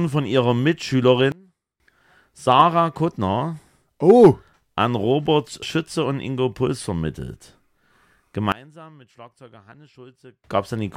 von ihrer Mitschülerin Sarah Kuttner oh. an Robert Schütze und Ingo Puls vermittelt. Gemeinsam mit Schlagzeuger Hannes Schulze gab es dann die